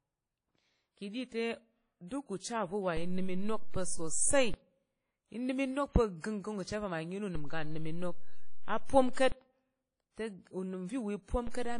kiɗi te duk uche ve wa inim inok pasosai inim inok pa gingin uche ve ma nyina unim ga nim inok a pwon kat te unim vi uwa i pwon kat a